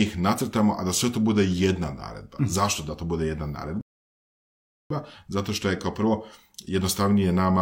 njih nacrtamo, a da sve to bude jedna naredba. Mhm. Zašto da to bude jedna naredba? Zato što je kao prvo jednostavnije nama